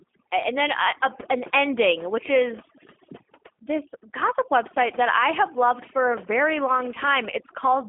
And then a, a, an ending, which is this gossip website that I have loved for a very long time. It's called